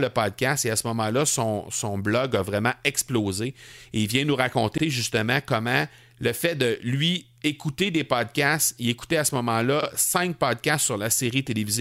le podcast et à ce moment-là, son, son blog a vraiment explosé. Et il vient nous raconter justement comment le fait de lui écouter des podcasts. Il écoutait à ce moment-là cinq podcasts sur la série télévisée